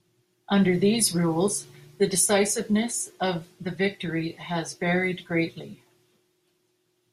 Under these rules, the decisiveness of the victory has varied greatly.